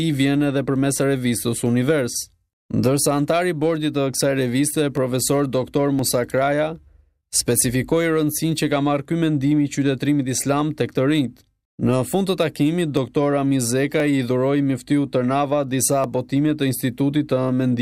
ti vjene dhe përmesa revistës Univers. Ndërsa antari bordit të kësaj reviste, profesor doktor Musa Kraja, specifikoi rëndësin që ka marrë ky mendimi qytetërimit islam të këtë rinjt. Në fund të takimit, doktora Mizeka i dhuroj miftiu të nava disa botimit të institutit të mendimit